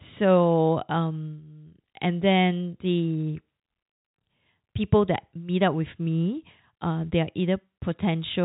So, um, and then the people that meet up with me uh, they are either potential